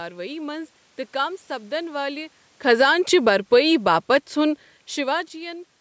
كاروٲیی منز تہٕ كم سپدن والہِ خزانچہِ بھرپٲیی باپت ژھُن شِوا جی ین